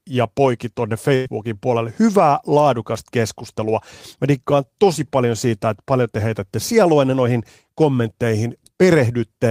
ja poiki tuonne Facebookin puolelle. Hyvää laadukasta keskustelua. Mä dikkaan tosi paljon siitä, että paljon te heitätte sieluenne noihin kommentteihin, perehdytte,